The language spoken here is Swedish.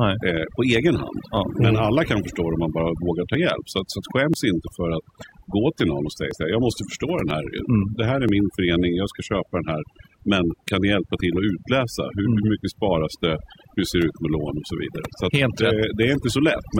eh, på egen hand. Ja. Mm. Men alla kan förstå det om man bara vågar ta hjälp. Så, att, så att skäms inte för att gå till någon och säga så här, jag måste förstå den här. Mm. Det här är min förening, jag ska köpa den här. Men kan ni hjälpa till att utläsa? Hur, mm. hur mycket sparas det? Hur ser det ut med lån och så vidare? Så Helt det, det är inte så lätt,